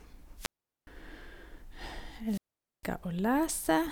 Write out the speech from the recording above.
jeg å lese.